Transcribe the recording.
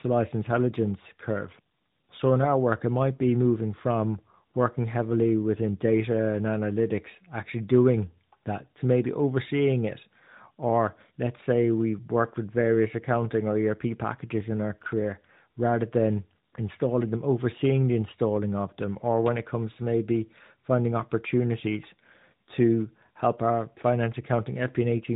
crystallized intelligence curve. So, in our work, it might be moving from working heavily within data and analytics, actually doing that, to maybe overseeing it. Or let's say we worked with various accounting or ERP packages in our career rather than installing them, overseeing the installing of them, or when it comes to maybe finding opportunities to help our finance, accounting, FP&A teams